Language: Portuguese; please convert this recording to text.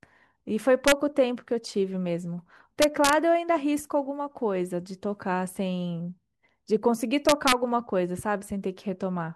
E foi pouco tempo que eu tive mesmo. O teclado eu ainda risco alguma coisa de tocar sem, de conseguir tocar alguma coisa, sabe? Sem ter que retomar.